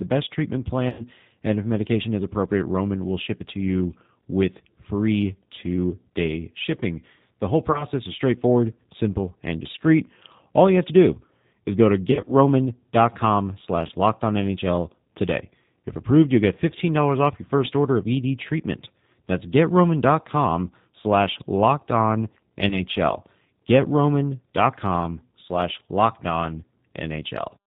the best treatment plan, and if medication is appropriate, Roman will ship it to you with free two day shipping. The whole process is straightforward, simple, and discreet. All you have to do is go to getroman.com slash NHL today. If approved, you'll get $15 off your first order of ED treatment. That's getroman.com slash locked on NHL. Getroman.com slash locked on NHL.